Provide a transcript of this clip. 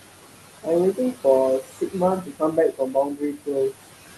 I am waiting for Sigmund to come back from Boundary Close